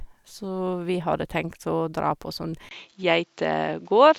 Så vi hadde tenkt å dra på sånn geitegård.